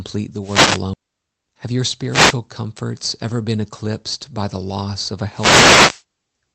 complete the work alone? Have your spiritual comforts ever been eclipsed by the loss of a helper?